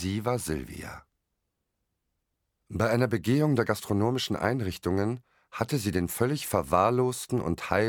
Sie war Sylvia. Bei einer Begehung der gastronomischen Einrichtungen hatte sie den völlig verwahrlosten und